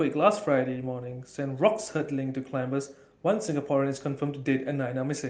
last Friday morning sent rocks hurtling into climbers one Singaporean is confirmed dead and nine are missing